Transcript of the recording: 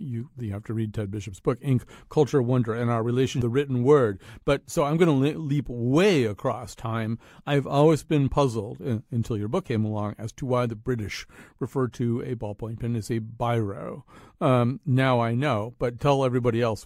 you you have to read Ted Bishop's book, Ink, Culture, Wonder, and Our Relationship the Written Word. But so I'm going to le- leap way across time. I've always been puzzled uh, until your book came along as to why the British refer to a ballpoint pen as a biro. Um, now I know, but tell everybody else